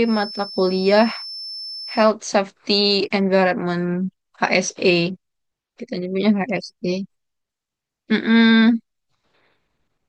mata kuliah Health Safety Environment HSE kita nyebutnya HSE Mm-mm,